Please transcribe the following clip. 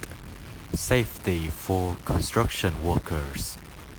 safety for construction workers.